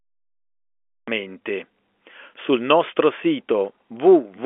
lentamente. Sul nostro sito